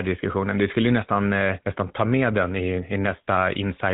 diskussionen. Du skulle nästan, eh, nästan ta med den i, i nästa